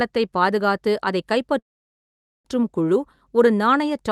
பாதுகாத்து அதை கைப்பற்றும் குழு ஒரு நாணய